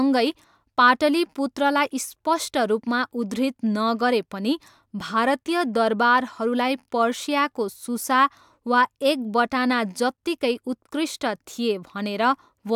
सँगै पाटलिपुत्रलाई स्पष्ट रूपमा उद्धृत नगरे पनि, भारतीय दरबारहरूलाई पर्सियाको सुसा वा एकबटाना जत्तिकै उत्कृष्ट थिए भनेर